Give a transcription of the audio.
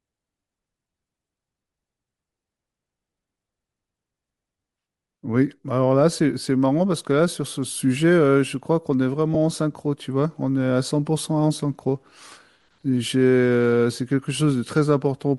Oui, alors là, c'est, c'est marrant parce que là, sur ce sujet, euh, je crois qu'on est vraiment en synchro, tu vois. On est à 100% en synchro. Et j'ai, euh, c'est quelque chose de très important